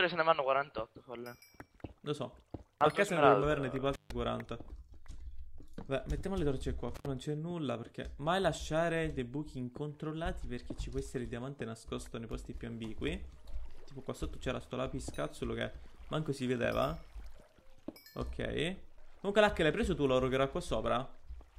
se ne vanno 48, folle. Lo so. A caso ne dovremmo averne tipo altri 40. Beh, mettiamo le torce qua, non c'è nulla perché... Mai lasciare dei buchi incontrollati perché ci può essere il diamante nascosto nei posti più ambigui. Tipo qua sotto c'era sto lapiscazzolo che manco si vedeva. Ok. Comunque l'H l'hai preso tu l'oro che era qua sopra?